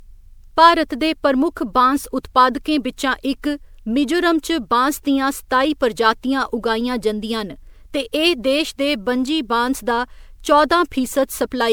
भारत दे प्रमुख बांस उत्पादकें बिच्चा इक, मिजोरम च बांस दियां सताई प्रजातियां उगाइयां जंदियां न ते एह्‌‌ देश दे बनजी बांस दा चौदां फीसद सप्लाई